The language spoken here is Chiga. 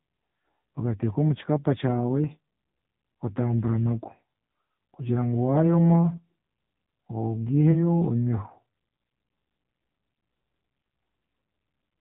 ogateeka omu kikapa kyawe, otambura nago. Kugira ngu waayoma, ogaiheyo onyweho.